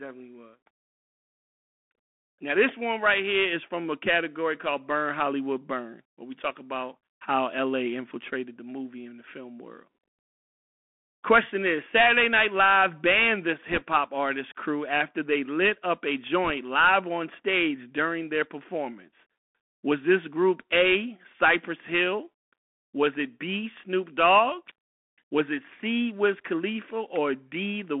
definitely was. Now this one right here is from a category called Burn Hollywood Burn, where we talk about how LA infiltrated the movie and the film world. Question is Saturday Night Live banned this hip hop artist crew after they lit up a joint live on stage during their performance. Was this group A, Cypress Hill, was it B, Snoop Dogg? Was it C, Wiz Khalifa? Or D, the